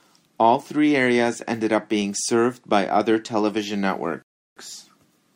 All three areas ended up being served by other television networks.